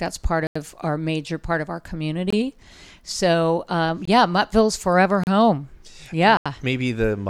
that's part of our major part of our community. So, um, yeah, Muttville's forever home. Yeah. Maybe the